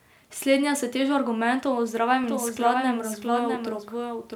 Slednja s težo argumentov o zdravem in skladnem razvoju otrok.